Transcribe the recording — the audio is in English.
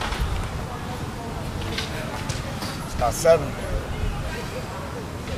It's seven.